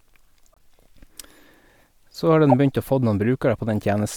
Så har den begynt å fått noen brukere på den tjenesten.